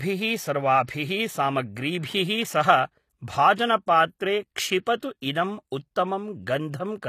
सर्वाभिः सामग्रीभिः सह भाजनपात्रे क्षिपतु इदं उत्तमं गन्धं